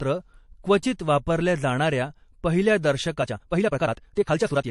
क्वचित वापरल्या जाणाऱ्या पहिल्या दर्शकाच्या पहिल्या प्रकारात ते खालच्या सुरात